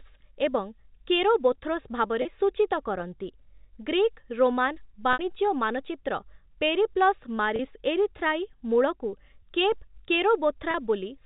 ଏବଂ କେରୋବୋଥ୍ରୋସ୍ ଭାବରେ ସୂଚିତ କରନ୍ତି, ଗ୍ରୀକ୍-ରୋମାନ୍ ବାଣିଜ୍ୟ ମାନଚିତ୍ର ପେରିପ୍ଲସ୍ ମାରିସ୍ ଏରିଥ୍ରାଇ ମୂଳକୁ କେପ୍‌ କେରୋବୋଥ୍ରା ବୋଲି